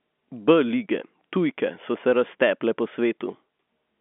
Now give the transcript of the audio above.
B lige, tujke so se razteple po svetu.